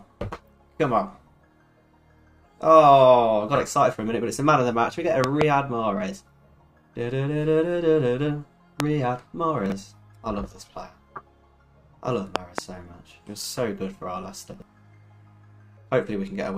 Come on. Oh, I got excited for a minute, but it's the man of the match. We get a Riyad Mahrez. Riyad Mahrez. I love this player. I love Mahrez so much. He was so good for our Leicester. Hopefully we can get a